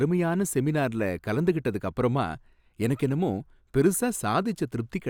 அருமையான செமினார்ல கலந்துக்கிட்டதுக்கப்பரமா, எனக்கு என்னமோ பெருசா சாதிச்ச திருப்தி